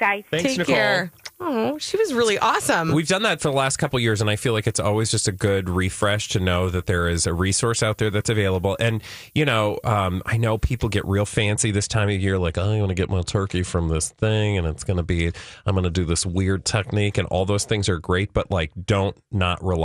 guys. Thanks, Take Nicole. care. Oh, she was really awesome. We've done that for the last couple years, and I feel like it's always just a good refresh to know that there is a resource out there that's available. And you know, um, I know people get real fancy this time of year, like oh, i want to get my turkey from this thing, and it's going to be I'm going to do this weird technique, and all those things are great. But like, don't not rely